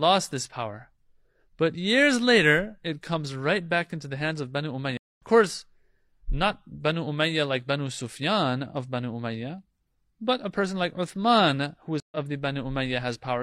lost this power. But years later, it comes right back into the hands of Banu Umayyah. course, not Banu Umayyah like Banu Sufyan of Banu Umayyah, but a person like Uthman, who is of the Banu Umayyah, has power.